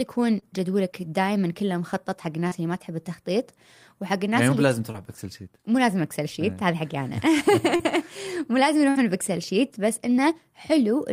يكون جدولك دائما كله مخطط حق الناس اللي ما تحب التخطيط وحق الناس يعني مو لازم تروح باكسل شيت مو لازم اكسل شيت إيه. هذا حقي انا مو لازم يروحون باكسل شيت بس انه حلو